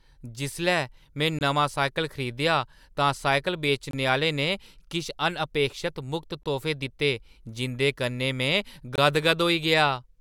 जिसलै में नमां साइकल खरीदेआ तां साइकल बेचने आह्‌ले ने किश अनअपेक्षत मुख्त तोह्‌फे दित्ते जिंʼदे कन्नै में गदगद होई गेआ।